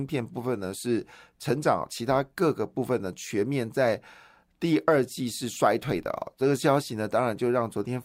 片部分呢是成长，其他各个部分呢全面在。第二季是衰退的啊，这个消息呢，当然就让昨天